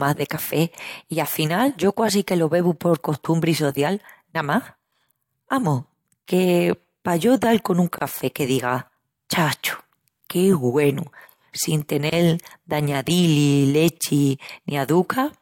más de café i afinal yo quasi que lo bebu por costumbri social namás. Amus, que pa yo dal con un café que diga: "chacho, que güenu!" sin tenel d'añidí-li lechi ni açuca.